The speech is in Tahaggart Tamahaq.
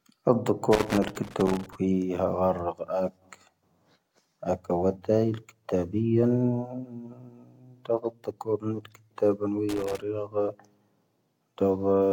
ⴰⴷⴷⴰⴽoⴷⵏ ⴰⵍ-ⴽⵉⵜⴰⴱⵡⴻⴻ ⵀⴰⵡⴰⵔⴰⴳ ⴰⴰⴽ. ⴰⴰⴽ ⴰⵡⴰⴷⴷⴰⴻ ⵉⵍ-ⴽⵉⵜⴰⴱⵡⴻⴻ ⵉⵏ. ⴰⴷⴷⴰⴽoⴷⵏ ⴰⵍ-ⴽⵉⵜⴰⴱⵡⴻⴻ ⴰⵔ-ⵉⴰⴳⵀⴰ.